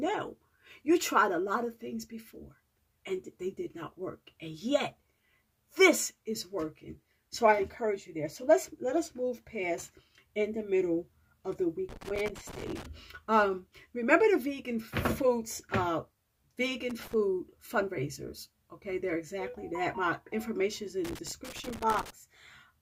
know you tried a lot of things before and they did not work. And yet, this is working. So I encourage you there. So let's let us move past in the middle of the week Wednesday. Um, remember the vegan foods, uh, vegan food fundraisers Okay, they're exactly that. My information is in the description box.